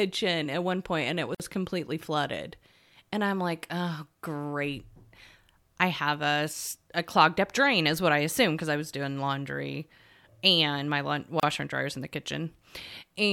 kitchen at one point and it was completely flooded. And I'm like, oh, great. I have a, a clogged up drain, is what I assume, because I was doing laundry and my washer and dryer's in the kitchen.